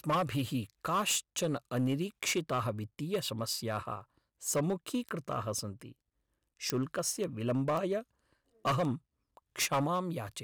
अस्माभिः काश्चन अनिरीक्षिताः वित्तीयसमस्याः सम्मुखीकृताः सन्ति, शुल्कस्य विलम्बाय अहं क्षमां याचे।